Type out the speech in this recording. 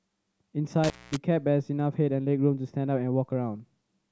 inside cab has enough head and legroom to stand up and walk around